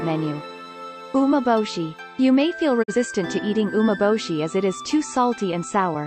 menu. Umeboshi. You may feel resistant to eating umeboshi as it is too salty and sour.